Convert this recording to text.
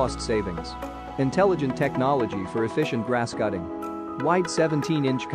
cost savings. Intelligent technology for efficient grass cutting. Wide 17-inch